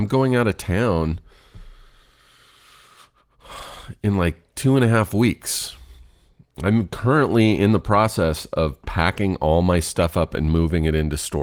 going out of town in like two and a half weeks. I'm currently in the process of packing all my stuff up and moving it into